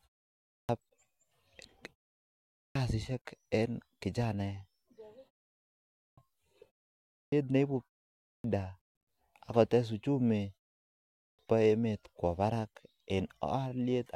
boishet eng kijanaek boishet neibu faida akotes uchumi eng aliet